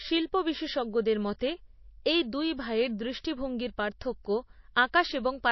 শিল্প বিশেষজ্ঞদের মতে এই দুই ভাইয়ের দৃষ্টিভঙ্গির পার্থক্য আকাশএবং